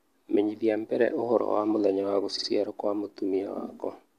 menyithia mbere ũhoro wa mũthenya wa gũciarwo kwa mũtumia wakwa